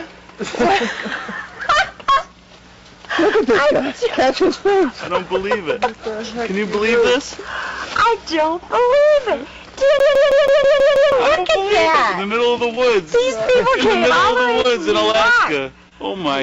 Look at this guy. Catch his face. I don't believe it. Can you believe this? I don't believe it. Do you I look at that. It. In the middle of the woods. These people came all the middle of the woods in Alaska. Oh my